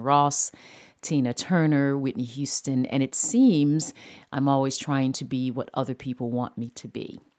Ross, Tina Turner, Whitney Houston, and it seems I'm always trying to be what other people want me to be.